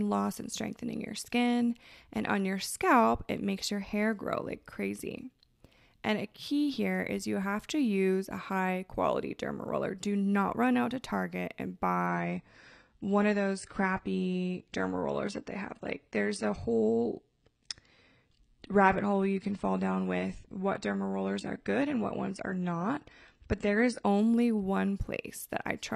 loss and strengthening your skin. And on your scalp, it makes your hair grow like crazy. And a key here is you have to use a high quality derma roller. Do not run out to Target and buy one of those crappy derma rollers that they have. Like, there's a whole rabbit hole you can fall down with what derma rollers are good and what ones are not. But there is only one place that I